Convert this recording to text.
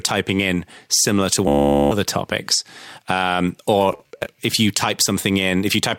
typing in similar to one other topics, um, or uh, if you type something in, if you type